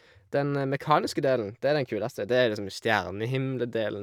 Den mekaniske delen, det er den kuleste, det er liksom stjernehimmel-delen.